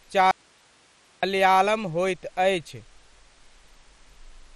उच्चारण मलयालम् होइत अछि।